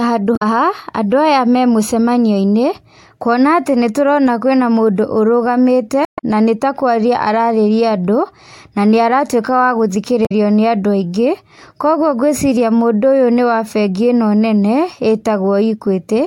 handũ haha, andũ aya me mũcemanioinĩ, kuona atĩ nĩtũrona kwĩna mũndũ ũrũgamĩte, na nĩtakwaria ararĩria andũ, na nĩaratuĩka wa gũthikĩrĩrio nĩ andũ aingĩ, koguo ngwĩciria mũndũ ũyũ nĩ wa bengi ĩno nene, ĩtagwo Equity,